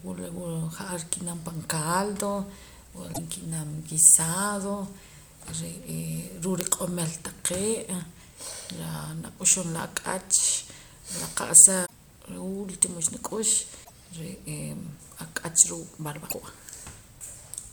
wula ja'ar nki'nam pan caldo wula ki'nam guisado re'ee ruu' riq'omil taqee' la naa nak'uxum la ak'ach la qa'sa lo último xnik'ux re'ee ak'ach ruu barbacoa